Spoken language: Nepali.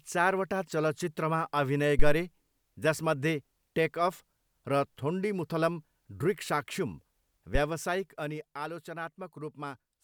चारवटा चलचित्रमा अभिनय गरे, जसमध्ये टेक अफ र थोन्डिमुथलम ड्रिकसाक्ष्युम व्यावसायिक अनि आलोचनात्मक रूपमा